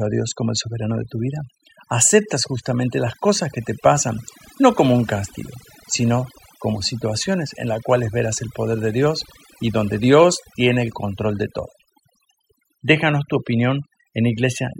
a Dios como el soberano de tu vida. Aceptas justamente las cosas que te pasan, no como un castigo, sino como situaciones en las cuales verás el poder de Dios y donde Dios tiene el control de todo. Déjanos tu opinión en